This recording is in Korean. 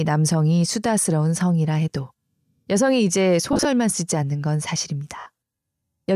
남성이 수다스러운 성이라 해도 여성이 이제 소설만 쓰지 않는 건 사실입니다.